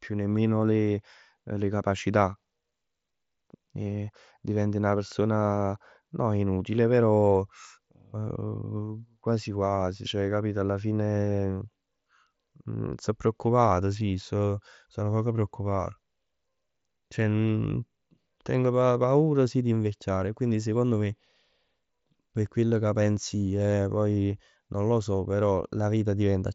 nemmeno più le, le capacità. E diventi 'na persona no inutile, sì però quasi quasi. Ceh alla fine sto preoccupato sì, sto nu poc preoccupato. Tengo paura sì, di invecchiare. E quindi secondo me p' chell ca pens ij eh. Poi non lo so. La vita diventa